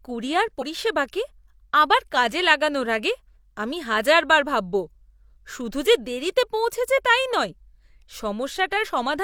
Courier পরিষেবাকে আবার কাজে লাগানোর আগে আমি হাজারবার ভাববো। শুধু যে দেরিতে পৌঁছেছে তাই নয়, সমস্যাটার সমাধানের